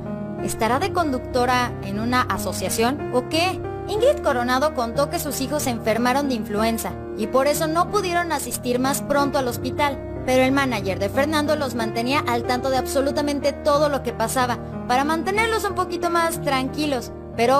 ¿Estará de conductora en una asociación o qué? Ingrid Coronado contó que sus hijos se enfermaron de influenza y por eso no pudieron asistir más pronto al hospital, pero el manager de Fernando los mantenía al tanto de absolutamente todo lo que pasaba, para mantenerlos un poquito más tranquilos. Pero